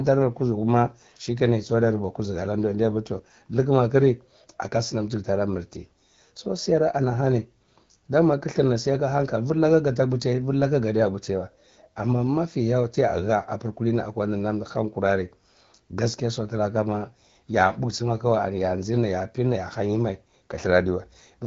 kuma ah sikenan yiso yadi ya kubai kuzuguwa anadi ndya pir toh likma akir aka simam tigi tara mirti. So siyar ana hani, dama kitir ni sai aka hankal, virlaka gta putyai virlaka gta putisai wa ama mafi yawa tiyaha, apir kulini akwa ninam han kurari gaskiya sotilaka ma ya puksi ma kawai ani ya nzina ani ya pir nay a hanyi mai, kitir adiwa.